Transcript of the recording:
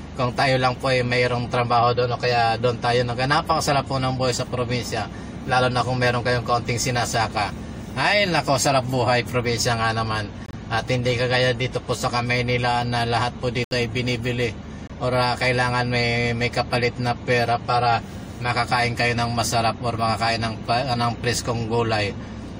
kung tayo lang po ay mayroong trabaho doon o kaya doon tayo naganapakasarap po ng buhay sa probinsya lalo na kung meron kayong kaunting sinasaka ay nako sarap buhay probinsya nga naman at hindi kagaya dito po sa Manila na lahat po dito ay binibili or uh, kailangan may, may kapalit na pera para makakain kayo ng masarap or makakain ng, uh, ng preskong gulay